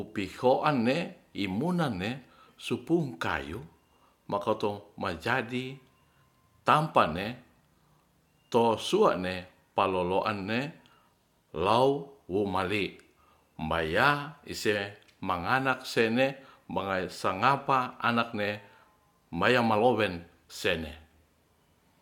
upihoan ne imuna ne supung kayu mokoto majadi tampa ne to sua'ne paloloan ne lou wumalik baya ise mangana sene mangaye sangapa anak ne mayam mawowen sene